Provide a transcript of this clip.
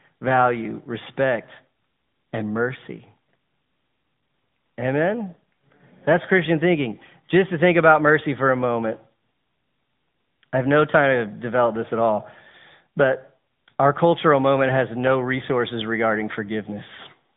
value, respect, and mercy. Amen? That's Christian thinking. Just to think about mercy for a moment. I have no time to develop this at all, but our cultural moment has no resources regarding forgiveness.